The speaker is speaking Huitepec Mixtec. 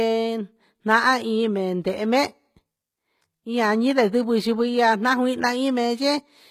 na iin mente mé ihán ndivii yingui ña'a, ña'a najina imé yee